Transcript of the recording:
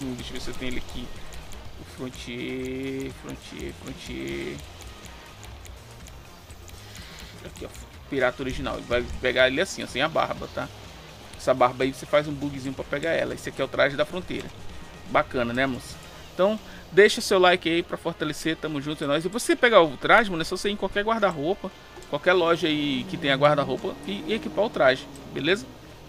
Deixa eu ver se eu tenho ele aqui. O Frontier, Frontier, Frontier. Aqui, ó. Pirata original. Ele vai pegar ele assim, ó, sem a barba, tá? Essa barba aí você faz um bugzinho pra pegar ela. Esse aqui é o traje da fronteira. Bacana, né, moça? Então, deixa seu like aí para fortalecer, tamo junto, é nóis. E você pegar o traje, mano, é só você ir em qualquer guarda-roupa, qualquer loja aí que tenha guarda-roupa e, e equipar o traje, beleza?